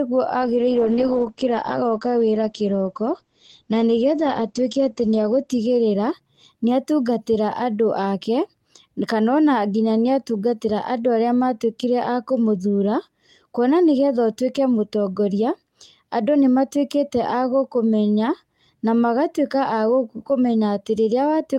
nĩguo agĩrĩirwo nĩ gũkĩra agoka wĩra kĩroko, na nĩgetha atuĩke atĩ nĩ agũtigĩrĩra nĩ atungatĩra andũ ake. Kana ona nginya nĩ atungatĩra andũ arĩa matuĩkire a kũmũthura. Kuona nĩgetha ũtuĩke mũtongoria, andũ nĩ matuĩkĩte a gũkũmenya, na magatuĩka a kũmenya atĩ rĩrĩa watuĩka